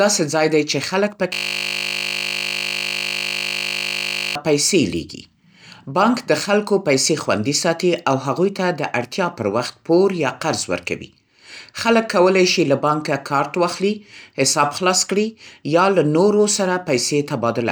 داسې ځای دی چې خلک پکې پیسې لېږي. بانک د خلکو پیسې خوندي ساتي او هغوی ته د اړتیا پر وخت پور یا قرض ورکوي. خلک کولی شي له بانکه کارډ واخلي، حساب خلاص کړي، یا له نورو سره پیسې تبادله